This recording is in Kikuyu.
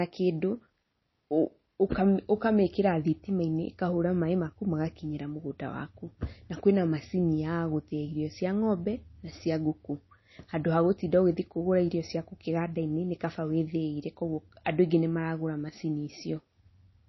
na kĩndũ, ũka ũkamekĩra thitimainĩ, ĩkahũra maĩ maku magakinyĩra mũgũnda waku. Na kwĩna macini ya gũthĩa irio cia ngombe na cia nguku, handũ wa gũtinda ũgĩthiĩ kũgũra irio ciaku kĩgandainĩ, nĩkaba wĩthĩĩre koguo andũ aingĩ nĩmaragũra macini icio.